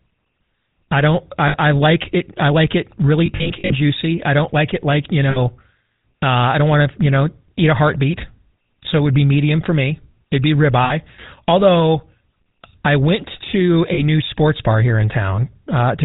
I don't. I, I like it. I like it really pink and juicy. I don't like it like you know. Uh, I don't want to you know eat a heartbeat. So it would be medium for me. It'd be ribeye. Although I went to a new sports bar here in town uh, to